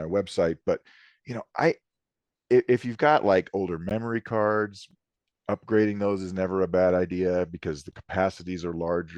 website but you know i if you've got like older memory cards upgrading those is never a bad idea because the capacities are larger